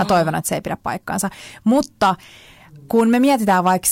toivon, että se ei pidä paikkaansa. Mutta kun me mietitään vaikka